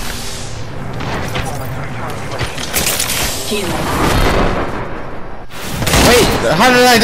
Healing. Wait, how did I